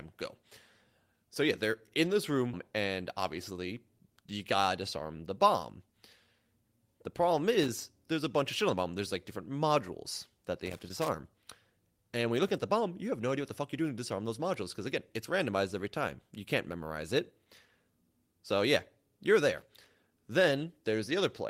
time, go. So yeah, they're in this room and obviously you gotta disarm the bomb. The problem is there's a bunch of shit on the bomb. There's like different modules that they have to disarm. And when you look at the bomb, you have no idea what the fuck you're doing to disarm those modules because again, it's randomized every time. You can't memorize it. So yeah, you're there. Then there's the other player.